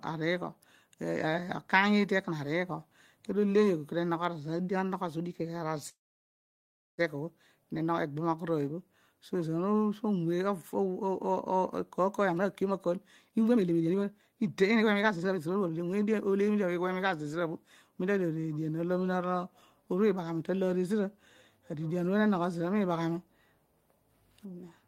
ringhi okasny cedi olaona gho keeli to the ogho karoghe bho omiin, omiin, no leeyogh wezo uteeny teeny ezo lav odighi akona iolo okar odighi ami ulogomio, na razigh obho nabimugh rooy obho utu omiin ezo ogho̱ abrabatoh ala maar mu asi, esibha ami kiom ma kal kun inki amaarilucy obho ezira no leeyogh obho ideny che meedian obho ighuemighe ezira bho to ming oleeyy aridian olo oru baghatni talour ezira aridian bho nemoglo zira mi baghami ne muneen.